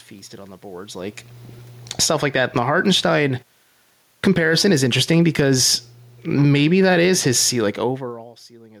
feasted on the boards. Like stuff like that. And the Hartenstein comparison is interesting because maybe that is his see like overall ceiling